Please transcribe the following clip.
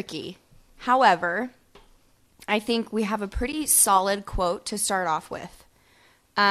tricky. However, I think we have a pretty solid quote to start off with.